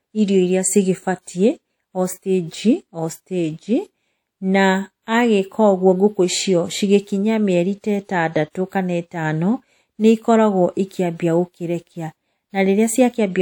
irio irĩa cigĩbatiĩ o stage o stage na agĩka oguo ngũkũ icio cia kinya ta mĩeri ĩtandatũ kana ĩtano nĩ ĩikaragwo ciakĩambia gũkĩrekia na rĩrĩa ciakĩambia